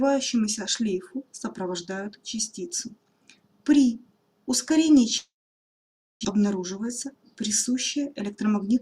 развивающемуся шлейфу, сопровождают частицу. При ускорении обнаруживается присущая электромагнитному